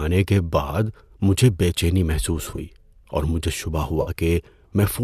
کھانے کے بعد مجھے بے چینی محسوس ہوئی اور مجھے شبہ ہوا کہ میں